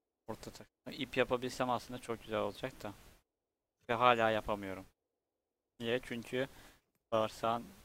Orta takımı. ip yapabilsem aslında çok güzel olacak da. Ve hala yapamıyorum. Niye? Çünkü bağırsağın